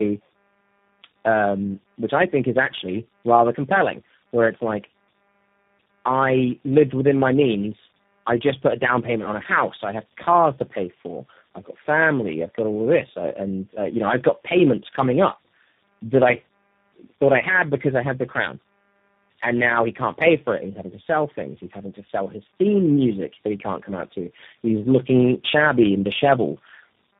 um, which I think is actually rather compelling, where it's like I lived within my means. I just put a down payment on a house. I have cars to pay for. I've got family. I've got all of this, I, and uh, you know I've got payments coming up that I th- thought I had because I had the crown and now he can't pay for it. He's having to sell things. He's having to sell his theme music that he can't come out to. He's looking shabby and disheveled.